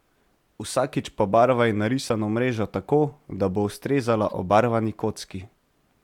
Vsakič pobarvaj narisano mrežo tako, da bo ustrezala obarvani kocki.